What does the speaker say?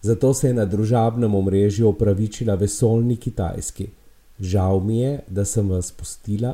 Zato se je na družabnem omrežju opravičila vesoljni Kitajski: "Žal mi je, da sem vas pustila